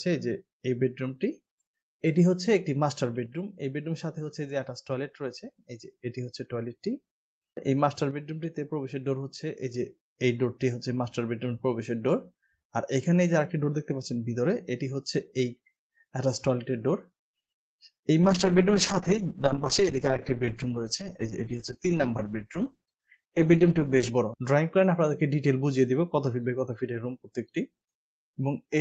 এই যে এই বেডরুমটি এটি হচ্ছে একটি মাস্টার বেডরুম এই বেডরুম সাথে হচ্ছে যে একটা টয়লেট রয়েছে এই যে এটি হচ্ছে টয়লেটটি এই মাস্টার বেডরুমটিতে প্রবেশের ডোর হচ্ছে এই যে এই ডোরটি হচ্ছে মাস্টার বেডরুম প্রবেশের ডোর আর এখানে যে আরেকটি ডোর দেখতে পাচ্ছেন ভিতরে এটি হচ্ছে এই অ্যাটাচ টয়লেটের ডোর এই মাস্টার বেডরুমের সাথেই ডান পাশে এদিকে আরেকটি বেডরুম রয়েছে এই যে এটি হচ্ছে তিন নাম্বার বেডরুম এই বেডরুমটিও বেশ বড় ড্রয়িং প্ল্যান আপনাদেরকে ডিটেল বুঝিয়ে দিবে কত ফিট বাই কত ফিটের রুম প্রত্যেকটি এবং এই